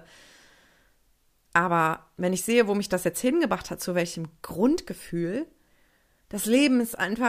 Aber wenn ich sehe, wo mich das jetzt hingebracht hat, zu welchem Grundgefühl, das Leben ist einfach